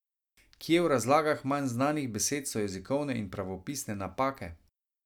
Kje v razlagah manj znanih besed so jezikovne in pravopisne napake?